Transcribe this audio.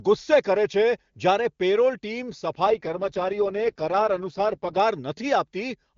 ગુસ્સે કરે છે જ્યારે પે રોલ ટીમ સફાઈ કર્મચારીઓને કરાર અનુસાર પગાર નથી આપતી